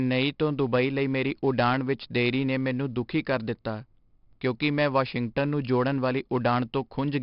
ਚੇਨਈ ਤੋਂ ਦੁਬਈ ਲਈ ਮੇਰੀ ਉਡਾਣ ਵਿੱਚ ਦੇਰੀ ਨੇ ਮੈਨੂੰ ਦੁਖੀ ਕਰ ਦਿੱਤਾ ਕਿਉਂਕਿ ਮੈਂ ਵਾਸ਼ਿੰਗਟਨ ਨੂੰ ਜੋੜਨ ਵਾਲੀ ਉਡਾਣ ਤੋਂ ਖੁੰਝ